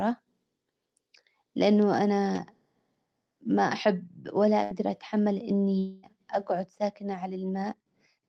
لانه انا ما احب ولا اقدر اتحمل اني اجعد ساكنة على الماء